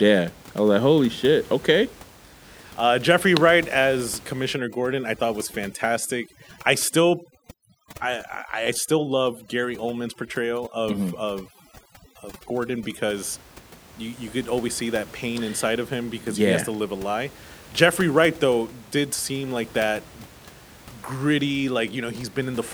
Yeah, I was like, holy shit, okay. Uh, Jeffrey Wright as Commissioner Gordon, I thought was fantastic. I still, I I still love Gary Oldman's portrayal of mm-hmm. of of Gordon because you you could always see that pain inside of him because yeah. he has to live a lie. Jeffrey Wright though did seem like that gritty, like you know he's been in the